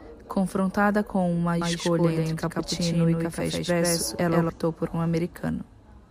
Confrontada com uma escolha entre cappuccino e café expresso, ela optou por um americano.